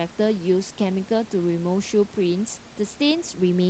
use chemical to remove shoe prints the stains remained